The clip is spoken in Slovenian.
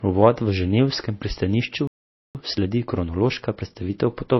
Uvodu v genovskem pristanišču sledi kronološka predstavitev